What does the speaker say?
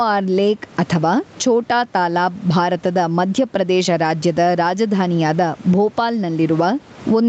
lower lake ಅಥವಾ ಛೋಟಾ ತಾಲಾಬ್ ಭಾರತದ ಮಧ್ಯಪ್ರದೇಶ ರಾಜ್ಯದ ರಾಜಧಾನಿಯಾದ ಭೋಪಾಲ್‌ನಲ್ಲಿರುವ